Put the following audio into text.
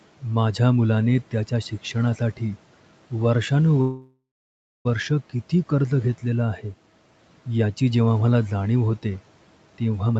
माझ्या मुलाने त्याच्या शिक्षणासाठी वर्षानुवर्षं किती कर्ज घेतलेलं आहे याची जेव्हा मला जाणीव होते तेव्हा मला